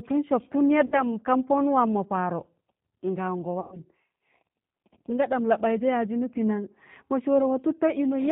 kọtụn sọbtụn yaddam kan pọn wam mọ paro ngango nga ɗam labaizẹ ya zu nupi nang ma sọọrẹ watụ ta inọ